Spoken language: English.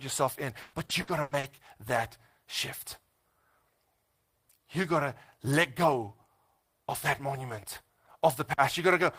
yourself in. But you've got to make that shift. You've got to let go of that monument, of the past. You've got to go,